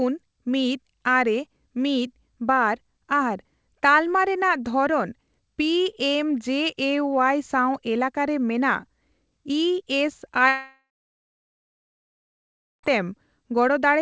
,ᱯᱩᱱ, ᱢᱤᱴ, ᱟᱨᱮ, ᱢᱤᱛ, ᱵᱟᱨ ᱟᱨ ᱛᱟᱞᱢᱟ ᱨᱮᱱᱟᱜ ᱫᱷᱚᱨᱚᱱ ᱯᱤᱮᱢᱡᱮᱮᱣᱟᱭ ᱥᱟᱣ ᱮᱞᱟᱠᱟᱨᱮ ᱢᱮᱱᱟᱜ ᱤ ᱥᱤ ᱟᱭ ᱛᱮᱢ ᱜᱚᱲᱚ